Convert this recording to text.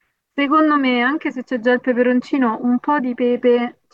Secondo me, anche se c'è già il peperoncino, un po' di pepe ci